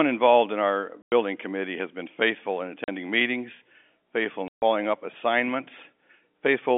involved in our building committee has been faithful in attending meetings, faithful in following up assignments, faithful